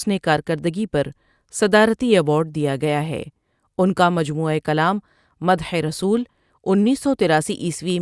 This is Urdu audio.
حسن کارکردگی پر صدارتی ایوارڈ دیا گیا ہے ان کا مجموعہ کلام مدح رسول انیس سو تراسی عیسوی